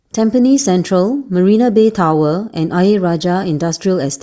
Tampines Central Marina Bay Tower and Ayer Rajah Industrial Estate